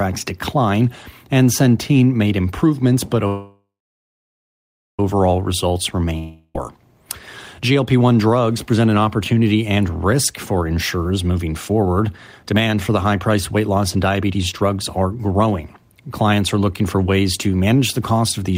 decline, and Centene made improvements, but overall results remained poor. GLP 1 drugs present an opportunity and risk for insurers moving forward. Demand for the high priced weight loss and diabetes drugs are growing. Clients are looking for ways to manage the cost of these